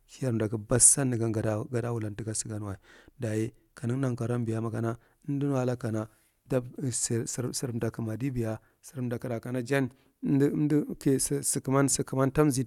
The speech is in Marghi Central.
kiyr mdaku bassan gada wula taka saganwa, dayi kanagi nankaron, makana amda nuwalaga kana dab sar, sar, sar mdakumadi biya sara kanhan amda, amda kasa bakaman, sakaman tamzini